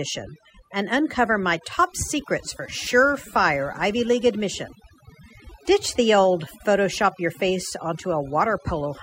Edition and uncover my top secrets for surefire Ivy League admission. Ditch the old Photoshop your face onto a water polo